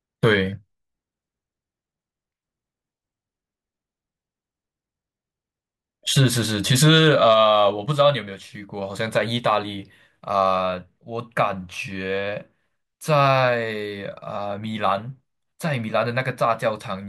对。是是是，其实呃，我不知道你有没有去过，好像在意大利啊、呃我感觉在啊、呃米兰，在米兰的那个大教堂，你